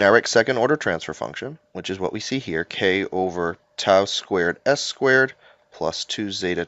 generic second order transfer function, which is what we see here, k over tau squared s squared plus 2 zeta